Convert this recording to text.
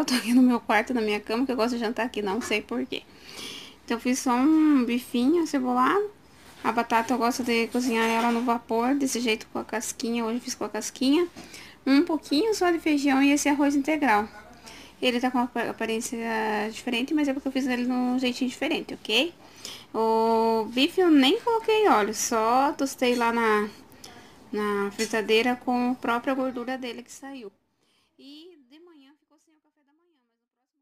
eu tô aqui no meu quarto, na minha cama, que eu gosto de jantar aqui, não sei porquê. Então, eu fiz só um bifinho cebolada, a batata eu gosto de cozinhar ela no vapor, desse jeito com a casquinha, hoje eu fiz com a casquinha, um pouquinho só de feijão e esse arroz integral. Ele tá com uma aparência diferente, mas é porque eu fiz ele num jeitinho diferente, ok? O bife eu nem coloquei óleo, só tostei lá na, na fritadeira com a própria gordura dele que saiu. E de manhã ficou sem o café da manhã, mas no próximo